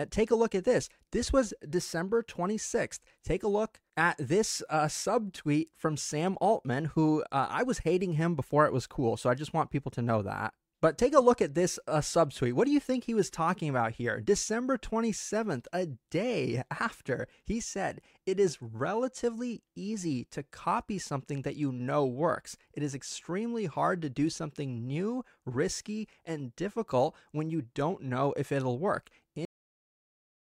it, take a look at this. This was December 26th. Take a look at this uh, subtweet from Sam Altman, who uh, I was hating him before it was cool. So I just want people to know that. But take a look at this uh, subtweet. What do you think he was talking about here? December 27th, a day after, he said, It is relatively easy to copy something that you know works. It is extremely hard to do something new, risky, and difficult when you don't know if it'll work.